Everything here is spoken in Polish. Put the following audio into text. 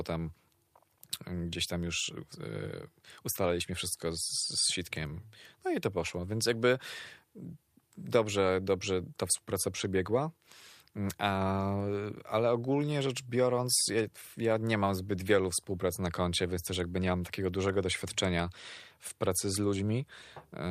potem gdzieś tam już e, ustalaliśmy wszystko z, z sitkiem. No i to poszło, więc jakby dobrze, dobrze ta współpraca przebiegła. Mm, a, ale ogólnie rzecz biorąc, ja, ja, nie mam zbyt wielu współprac na koncie, więc też jakby nie mam takiego dużego doświadczenia w pracy z ludźmi.